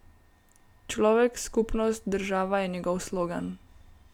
Človek, skupnost, država, je njegov slogan.